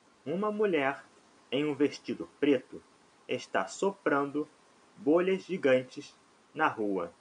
Uma mulher em um vestido preto está soprando bolhas gigantes na rua.